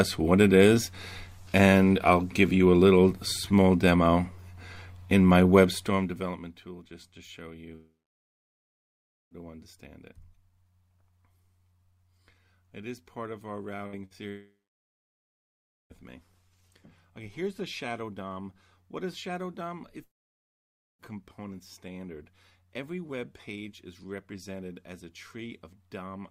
what it is and I'll give you a little small demo in my WebStorm development tool just to show you to understand it. It is part of our routing series, with me. Okay, here's the Shadow DOM. What is Shadow DOM? It's Components standard. Every web page is represented as a tree of DOM